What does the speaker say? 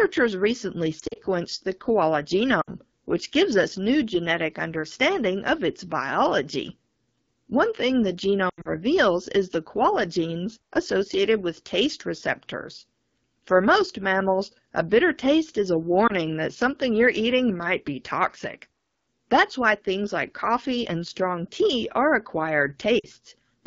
Researchers recently sequenced the koala genome, which gives us new genetic understanding of its biology. One thing the genome reveals is the koala genes associated with taste receptors. For most mammals, a bitter taste is a warning that something you're eating might be toxic. That's why things like coffee and strong tea are acquired tastes,